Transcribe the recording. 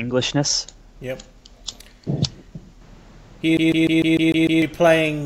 Englishness. Yep. He is be playing